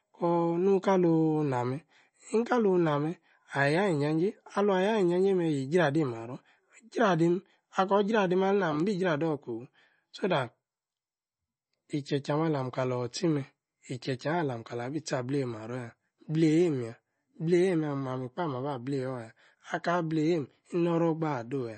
konu nkalung inama nkakuna ino me̱ aya injanje alung aya injanje me̱ yi jra adim maro̱ jra dim ako̱ ira dim aleena mi ijra alo̱ kofu so that icheche ame alam kalo itsi me ichr che na alam kalo abi tsi ableeyi imara ya bleeyi ya bleeyo̱ ya ka bleeyo eem ino̱ro̱ gba adowu ya.